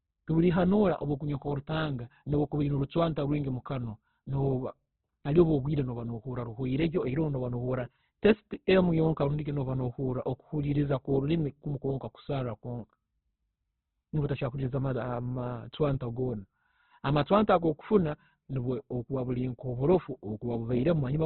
tiburihanuura obu orikunywa nk'orutaanga nobu okuba oyine orucwaanta rwiingi mukanwa hari obu obwiire nooba noohuurra ruhwiireyo oyihireho nooba nohuurra test emu yonka rundi ki nooba noohuurra okuhuriiriza kwolurimi kwonka kusaarra kwonka, nooba tokyahuurra macwanta goona. Amacwaanta agu okufuna nibwe bukuba buri nk'oburofu obukuba buhwiiremu omanyire